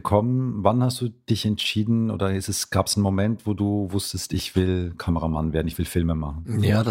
gekommen? Wann hast du dich entschieden oder gab es einen Moment, wo du wusstest, ich will Kameramann werden, ich will Filme machen? Ja,